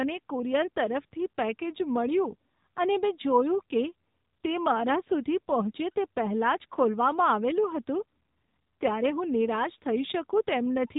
મને કુરિયર તરફથી પેકેજ મળ્યું અને મેં જોયું કે તે મારા સુધી પહોંચે તે પહેલાં જ ખોલવામાં આવેલું હતું ત્યારે હું નિરાશ થઈ શકું તેમ નથી.